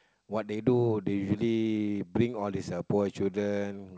what they do they usually bring all these uh poor children